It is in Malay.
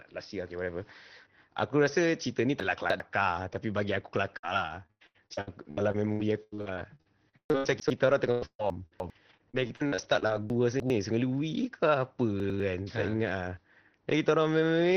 last year okay whatever Aku rasa cerita ni tak adalah kelakar Tapi bagi aku kelakar lah Macam aku, dalam memori aku lah So macam kita orang tengah perform Dan kita nak start lagu rasa ni Sengelui ke apa kan Tak eh. ingat lah uh. Dan kita orang main-main